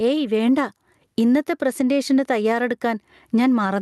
ഏയ് വേണ്ട! ഇന്നത്തെ പ്രസന്‍റേഷന് തയ്യാറെടുക്കാൻ ഞാൻ മറന്നേ